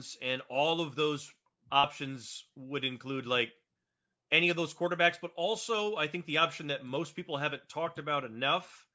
and all of those options would include like any of those quarterbacks, but also I think the option that most people haven't talked about enough,